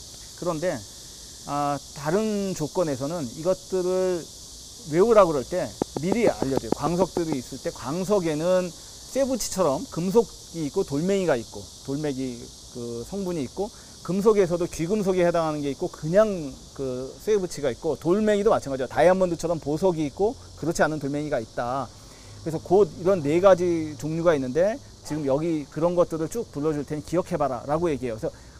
그런데 아, 다른 조건에서는 이것들을 외우라고 그럴 때 미리 알려줘요. 광석들이 있을 때 광석에는 세부치처럼 금속이 있고 돌멩이가 있고 돌멩이 그 성분이 있고 금속에서도 귀금속에 해당하는 게 있고 그냥 그 세부치가 있고 돌멩이도 마찬가지예요. 다이아몬드처럼 보석이 있고 그렇지 않은 돌멩이가 있다. 그래서 곧 이런 네 가지 종류가 있는데 지금 여기 그런 것들을 쭉 불러줄 테니 기억해봐라 라고 얘기해요. 그래서